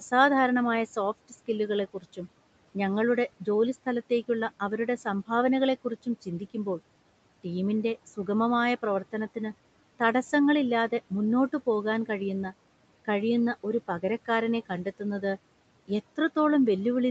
അസാധാരണമായ സോഫ്റ്റ് സ്‌കില്ലുകളെക്കുറിച്ചും ഞങ്ങളുടെ ജോലിസ്ഥലത്തേക്കുള്ള അവരുടെ സംഭാവനകളെക്കുറിച്ചും ചിന്തിക്കുമ്പോൾ, ടീമിന്‍റെ സുഗമമായ പ്രവത്തനത്തിനു തടസ്സങ്ങളില്ലാതെ മുന്നോട്ട് പോകാൻ കഴിയുന്ന കഴിയുന്ന ഒരു പകരക്കാരനെ കണ്ടെത്തുന്നത് എത്രത്തോളം വെല്ലുവിളി